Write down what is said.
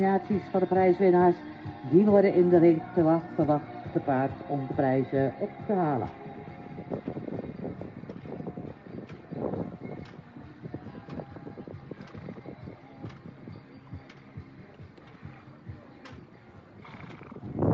combinaties van de prijswinnaars. Die worden in de ring te wacht, verwacht te paard om de prijzen op te halen.